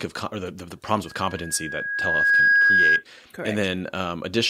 of com- or the, the, the, problems with competency that telehealth can create Correct. and then um, additional